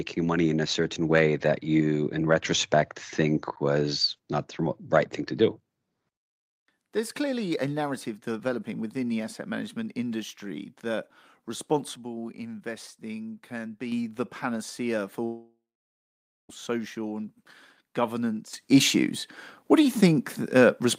making money in a certain way that you, in retrospect, think was not the right thing to do. There's clearly a narrative developing within the asset management industry that responsible investing can be the panacea for social, and governance issues. What do you think uh, responsible